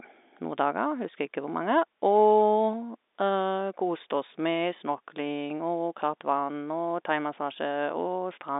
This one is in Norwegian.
noe dager, husker ikke hvor mange, og koste oss med snorkling og klart vann og thaimassasje og strand